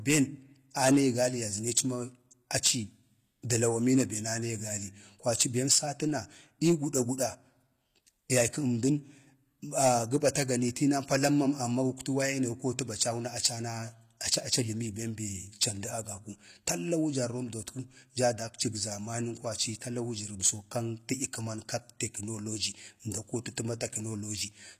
ben ya zənəci ma aci də lawa mina ben anee gali. kwaci ben satə na ii guda guda yaykən əmdan gə bata gani tinaləm amma guleta wayayi na gə kotu bacaw na acə ana, aci a jləməgi bem be candu agaku talla wujərromdotku daa dakcig zamanən kwaci tala wujərəmso kan tədya kəman kak tekənoloji, əmdan kootətu ma təkənologi,